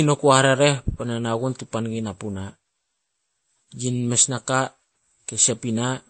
oku ai harereh bai na nao gun tin pan kei na puna. Yin mes, naka kei sep ina